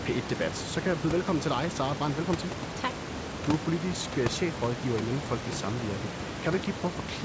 P1-debat. Så kan jeg byde velkommen til dig, Sara Brandt. Velkommen til. Tak. Du er politisk øh, chefrådgiver i Mellemfolkeligt Samvirke. Kan du ikke lige prøve at forklare,